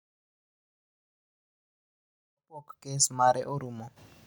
Johnson ne tuo mar ayaki ne onego kapok kes mare orumo.